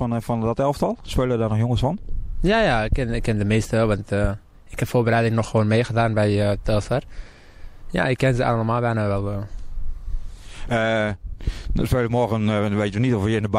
van, eh, van dat elftal? Spelen daar nog jongens van? Ja, ja ik, ken, ik ken de meeste, want ik heb voorbereiding nog gewoon meegedaan bij Telstar. Ja, ik ken ze allemaal bijna wel. Uh, dus morgen uh, weet je niet of je in de